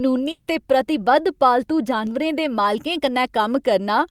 जुनूनी ते प्रतिबद्ध पालतू जानवरें दे मालकें कन्नै कम्म करना